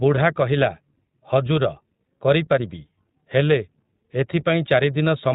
ବୁଢ଼ା କହିଲା, ହଜୁର, କରି ପାରିବି, ହେଲେ, ଏଥିପାଇଁ ଚାରିଦିନ